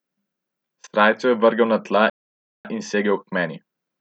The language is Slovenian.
Srajco je vrgel na tla in segel k meni.